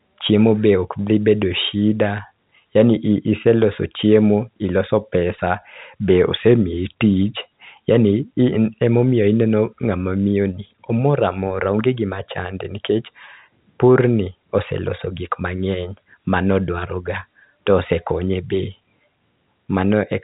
.Chiemo be ok dhi bedo shida yaani iseloso chiemo iloso pesa be osemiyi tich, yaani in emomiyo ineno ng'ama miyo ni omoro maora onge gima chande nikech pur ni oseloso gik mang'eny manodwaro ga tosekonye be. Mano e